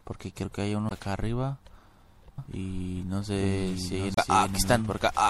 Porque creo que hay unos acá arriba. Y no sé si hay acá. ¡Ah, aquí están!